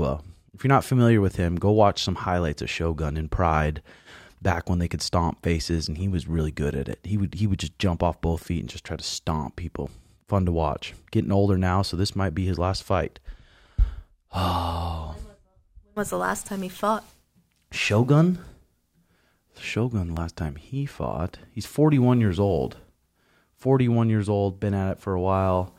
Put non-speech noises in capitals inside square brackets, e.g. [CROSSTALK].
Rua. If you're not familiar with him, go watch some highlights of Shogun in Pride back when they could stomp faces and he was really good at it. He would he would just jump off both feet and just try to stomp people. Fun to watch. Getting older now, so this might be his last fight. Oh. [SIGHS] When was the last time he fought? Shogun. Shogun, the last time he fought, he's 41 years old. 41 years old, been at it for a while.